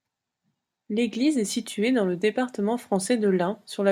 L'église est située dans le département français de l'Ain, sur la